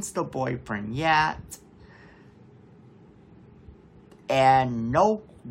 the boyfriend yet. And no